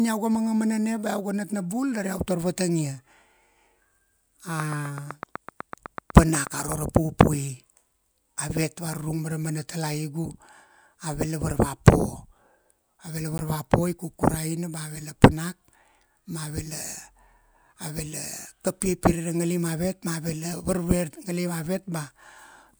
iau ga mana manane ba iau ga nat na bul dari iau tar vatangia. A panak aro ra pupui, avet varurung ma ramana talaigu ave la varvapo, ave la varvapo i kukuraina ba ave la panak ma ave la, ave la kapia pirei ra ngalai mavet ma ave la varve ra gnalai mavet ba,